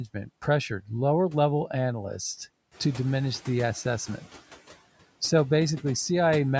management pressured lower level analysts to diminish the assessment. So basically, CIA